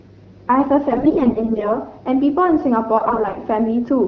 I have a family in India and people in Singapore are like family too